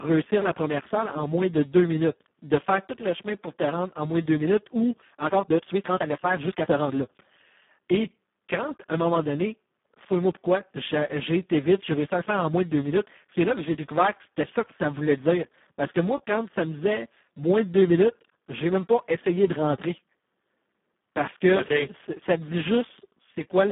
réussir la première salle en moins de deux minutes, de faire tout le chemin pour te rendre en moins de deux minutes ou encore de tuer 30 adversaires jusqu'à te rendre là. Et quand, à un moment donné, fouille-moi pourquoi, j'ai été vite, j'ai réussi à le faire en moins de deux minutes, c'est là que j'ai découvert que c'était ça que ça voulait dire. Parce que moi, quand ça me disait moins de deux minutes, j'ai même pas essayé de rentrer. Parce que ça te dit juste c'est quoi